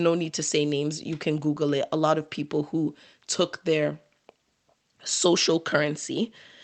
no need to say names. You can google it. A lot of people who took their social currency